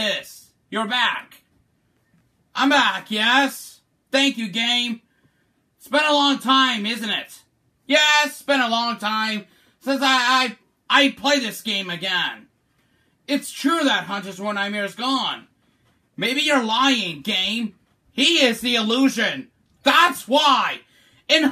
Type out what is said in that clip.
this. You're back. I'm back, yes? Thank you, game. It's been a long time, isn't it? Yes, it's been a long time since I, I, I play this game again. It's true that Hunter's World Nightmare is gone. Maybe you're lying, game. He is the illusion. That's why. In